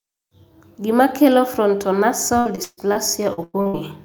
Gima kelo frontonasal dysplasia ok ong'e.